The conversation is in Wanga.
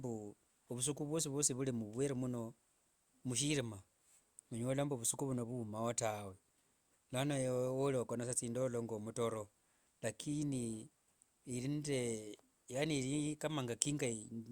ovusuku vuosi vuosi vuri muvweru muno mushirima onyola mbu vusuku vuno vuumao tawe, lano yewe woori okona sa etsindolo nga omutoro, lakini iri nde, yaaani iri kama nga kinga,